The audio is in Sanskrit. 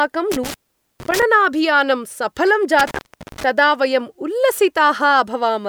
विपणनाभियानं सफलं तदा वयं उल्लसिताः अभवाम।